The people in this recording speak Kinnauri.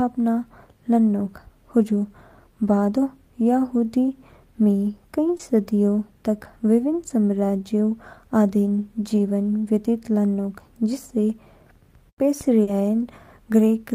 मी कई अद्वितीय उपलब्धियां हासिल लान्च, जू पिरामिडों निर्माण लान्च, ममीकरणऊ प्रक्रिया रंग विकास, ऐ हाइरोग्लिफिक्स लेखन